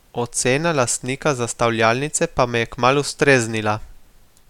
Ocena lastnika zastavljalnice pa me je kmalu streznila.